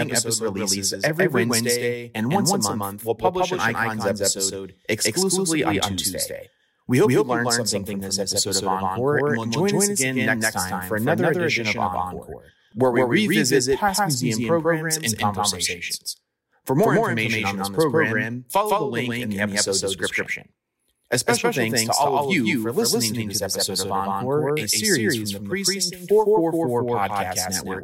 episode releases every Wednesday and once a month we'll publish an Icons episode exclusively on Tuesday. We hope you learned something from this episode of Encore and will join us again next time for another edition of Encore, where we revisit past museum programs and conversations. For more information on this program, follow the link in the episode description. A special thanks to all of you for listening to this episode of Encore, a series from the Precinct 444 Podcast